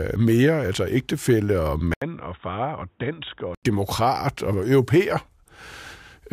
mere. Altså ægtefælle og mand og far og dansk og demokrat og europæer.